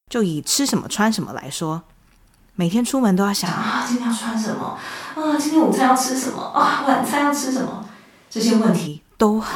就以吃什么、穿什么来说，每天出门都要想啊，今天要穿什么？啊，今天午餐要吃什么？啊，晚餐要吃什么？这些问题都很